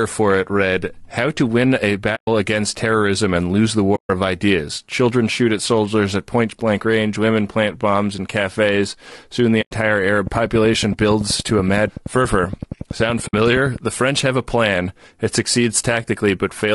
for it read "How to Win a Battle Against Terrorism and Lose the War of Ideas." Children shoot at soldiers at point blank range. Women plant bombs in cafes. Soon, the entire Arab population builds to a mad fervor. Sound familiar? The French have a plan. It succeeds tactically but fails